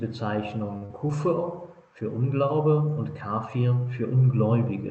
Bezeichnung "Kufr" für „Unglaube“ sowie "Kāfir" für „Ungläubige“.